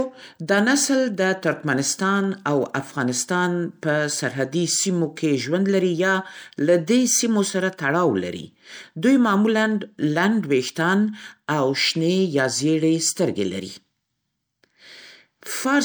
دا نسل د ترکمنستان او افغانستان په سرحدي سیمو کې ژوند لري یا له دې سیمې سره تړاو لري. دوی معمولاً لنډ ویښتان او شنې یا زېړې سترګې لري. فارس